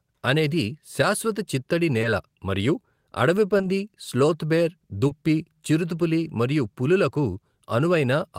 అనేది శాశ్వత చిత్తడి నేల మరియు అడవి పంది, స్లోత్ బేర్, దుప్పి, చిరుతపులి మరియు పులులకు అనువైన